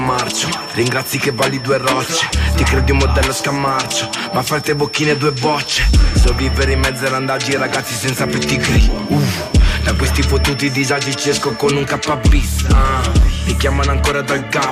marcio Ringrazi che vali due rocce Ti credi un modello scammarcio Ma fra te bocchine due bocce So vivere in mezzo ai randaggi ragazzi senza più tigri uh. Da questi fottuti disagi ci esco con un K bis ah, Mi chiamano ancora dal gabbio